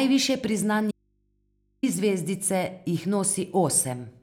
Najvišje priznanje, tri zvezdice, jih nosi osem.